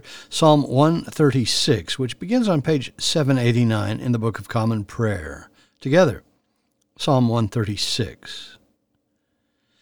Psalm 136, which begins on page 789 in the Book of Common Prayer. Together, Psalm 136.